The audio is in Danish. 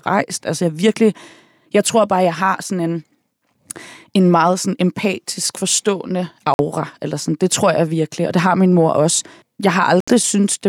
rejst. Altså jeg virkelig, jeg tror bare, jeg har sådan en, en meget sådan empatisk forstående aura, eller sådan. Det tror jeg virkelig, og det har min mor også. Jeg har aldrig syntes, det